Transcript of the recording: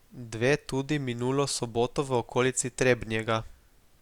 Dve tudi minulo soboto v okolici Trebnjega.